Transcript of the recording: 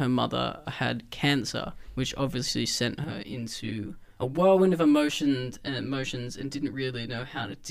her mother had cancer, which obviously sent her into a whirlwind of emotions and uh, emotions and didn't really know how to